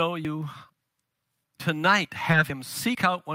know you tonight, have him seek out one